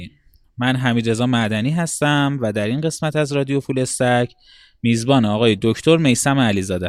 من حمیدرضا معدنی هستم و در این قسمت از رادیو فول استک میزبان آقای دکتر میسم علیزاده